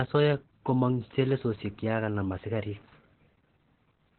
osoya komong� chelesoosyeek yon kanam asikarik